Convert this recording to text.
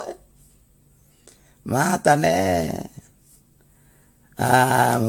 Mata ne